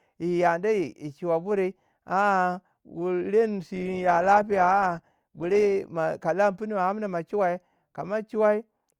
yi yandi yi shiwe buri a- a wu ren si ya lafiya a- a buri ma ka lan pundu amna ma chiwei. ka ma chiwei